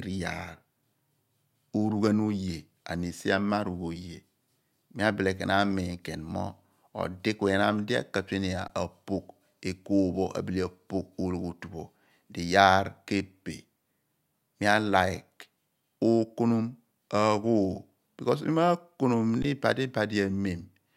iyaar orughan oye r'esi amarugh oye mi abile ken amiin mo odi ku ehnam di ka atue apogh olughiotu pho bile ken r'ekool phl di iyaar k/epe. Ibeeraan iimi ookonom aghoogh loor esi di mi m'aakonom ni ibadi amem.